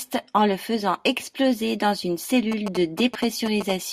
en le faisant exploser dans une cellule de dépressurisation.